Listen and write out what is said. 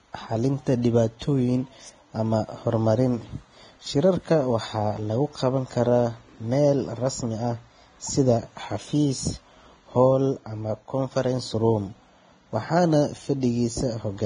xalinta dhibaatooyin, ama horumarin. Shirarka waxaa lagu qaban karaa meel rasmi ah sida xafiis, hool ama conference room, waxaana fadhigiisa